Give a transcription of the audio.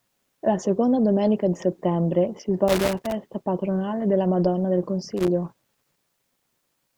La seconda domenica di settembre si svolge la festa patronale della Madonna del Consiglio.